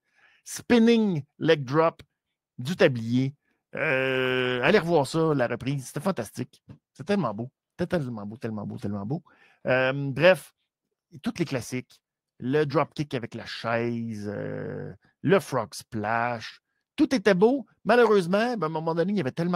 spinning leg drop du tablier. Euh, allez revoir ça, la reprise. C'était fantastique. C'était tellement beau. tellement beau, tellement beau, tellement euh, beau. bref, toutes les classiques. Le dropkick avec la chaise, euh, le frog splash. Tout était beau. Malheureusement, ben, à un moment donné, il y avait tellement